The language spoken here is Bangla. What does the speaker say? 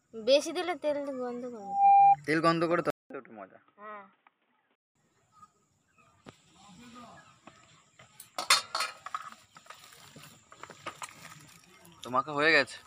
বেশি দিলে তেল গন্ধ করবে তো তেল গন্ধ করে তবে তো একটু মজা হ্যাঁ। তোমাকে তো মাখা হয়ে গেছে